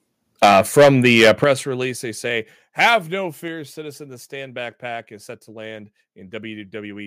uh, from the uh, press release, they say, Have no fear, citizen. The stand back pack is set to land in WWE